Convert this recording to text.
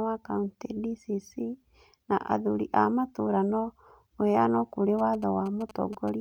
wa Kaunti (DCC) na athuri a matũũra no ũheanwo kũrĩ Watho wa Mũtongoria